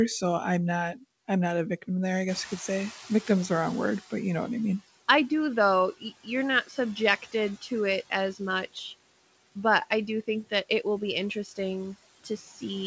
so I'm not I'm not a victim there, I guess you could say. Victim's the wrong word, but you know what I mean. I do though. You're not subjected to it as much, but I do think that it will be interesting to see